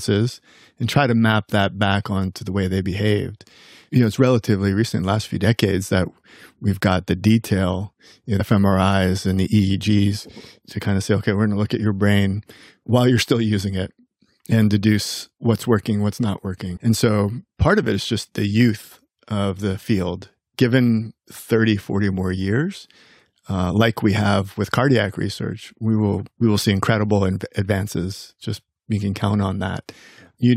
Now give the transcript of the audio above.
differences and try to map that back onto the way they behaved you know, it's relatively recent, last few decades, that we've got the detail, you fMRIs and the EEGs to kind of say, okay, we're going to look at your brain while you're still using it and deduce what's working, what's not working. And so part of it is just the youth of the field. Given 30, 40 more years, uh, like we have with cardiac research, we will we will see incredible inv- advances. Just you can count on that you